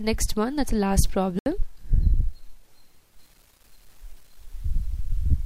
next one that's the last problem